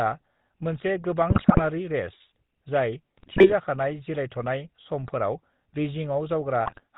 मोनसे गोबां-सानारि रेस, जाय थिजाखानाय जिरायथ'नाय समफोराव दैजिङाव जावग्रा